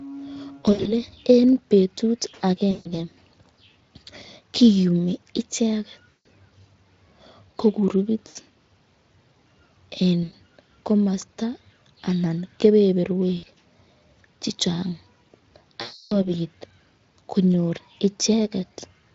ole en betut agenge kiyumi icheget ko kurupit en komosta anan kebeberwek che chang asikobit konyor icheget